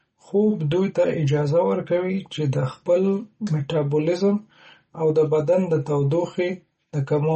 خوب دوی ته اجازه ورکوي چې د خپل میټابولیزم او د بدن د تودوخې د